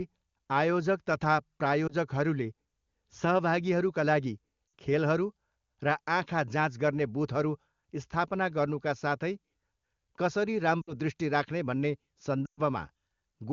आयोजक तथा प्रायोजकहरूले सहभागीहरूका लागि खेलहरू र आँखा जाँच गर्ने बुथहरू स्थापना गर्नुका साथै कसरी राम्रो दृष्टि राख्ने भन्ने सन्दर्भमा